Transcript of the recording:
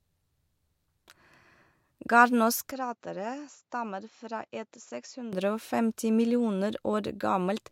Gardnoskrateret stammer fra et 650 millioner år gammelt